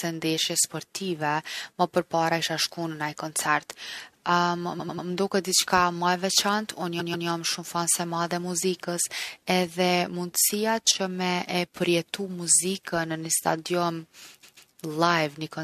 ndeshje sportive, ma përpara isha shku n’naj koncert. M’doket diçka ma e veçantë, unë jom shumë fanse e madhe e muzikës edhe mundsia që me e përjetu muzikën në ni stadium live ni